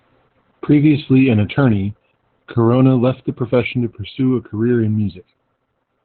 Previously an attorney, Korona left the profession to pursue a career in music.